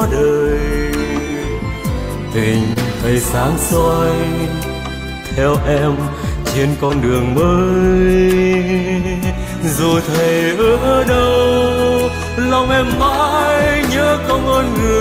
đời tình thầy sáng soi theo em trên con đường mới dù thầy ở đâu lòng em mãi nhớ công ơn người